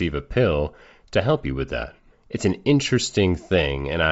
a pill to help you with that. It's an interesting thing, and